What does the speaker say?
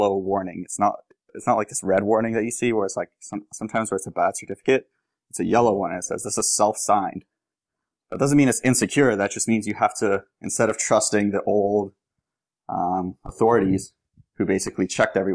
warning. It's not it's not like this red warning that you see where it's like some, sometimes where it's a bad certificate. It's a yellow one and it says this is self-signed. That doesn't mean it's insecure. That just means you have to instead of trusting the old um, authorities who basically checked